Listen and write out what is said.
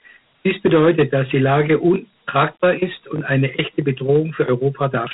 Dies bedeutet, dass die Lage untragbar ist und eine echte Bedrohung für Europa